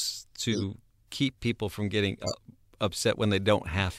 to keep people from getting upset when they don't have